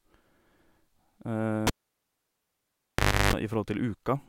i forhold til UKA